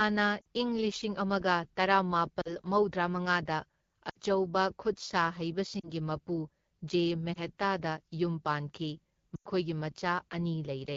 ꯏꯪ ꯂꯤꯁꯤꯡ ꯑꯃꯒ ꯇꯔꯥꯃꯥꯄꯜ ꯃꯧꯗ꯭ꯔꯥ ꯃꯉꯥꯗ ꯑꯆꯧꯕ ꯈꯨꯠꯁꯥ ꯍꯩꯕꯁꯤꯡꯒꯤ ꯃꯄꯨ ꯖꯦ ꯃꯦꯍꯇꯥꯗ ꯌꯨꯝ ꯄꯥꯟꯈꯤ, ꯃꯈꯣꯢꯒꯤ ꯃꯆꯥ ꯑꯅꯤ ꯂꯩꯔꯦ꯫